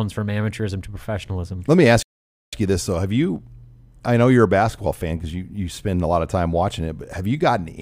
from amateurism to professionalism. Let me ask you this, though. Have you I know you're a basketball fan because you, you spend a lot of time watching it, but have you gotten